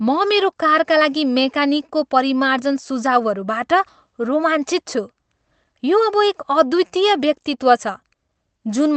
म मेरो कारका लागि मेकानिकको परिमार्जन सुझाउहरूबाट रोमाञ्चित छु। यो अब एक अद्वितीय व्यक्तित्व छ जुन